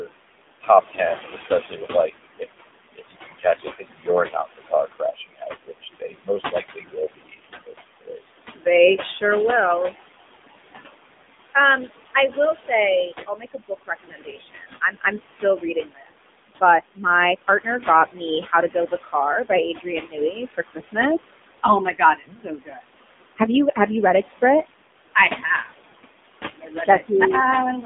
top tens, especially with like if if you can catch it that you're not the car crashing out, which they most likely will be in most of the races. They sure will. Um, I will say I'll make a book recommendation. I'm I'm still reading this, but my partner got me How to Build a Car by Adrian Newey for Christmas. Oh my god, it's mm. so good. Have you have you read it, Britt? I have. I read it uh,